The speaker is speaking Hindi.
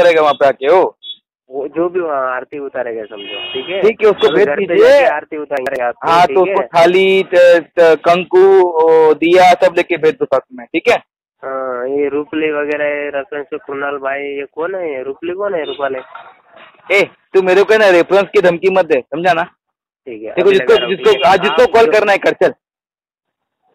उतरेगा वहाँ पे आके हो वो जो भी वहाँ आरती उतारेगा समझो ठीक है ठीक है उसको भेज दीजिए आरती उतारेंगे आप हाँ तो उसको थाली कंकु दिया सब लेके भेज दो साथ में ठीक है ये रूपली वगैरह रेफरेंस पे कुणाल भाई ये कौन है ये रूपली कौन है रूपाले ए तू मेरे को ना रेफरेंस की धमकी मत दे समझा ना ठीक है जिसको जिसको आज जिसको कॉल हाँ, करना है कर चल